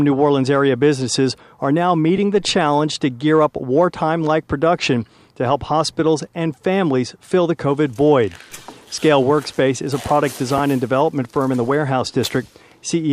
New Orleans area businesses are now meeting the challenge to gear up wartime like production to help hospitals and families fill the COVID void. Scale Workspace is a product design and development firm in the Warehouse District. CEO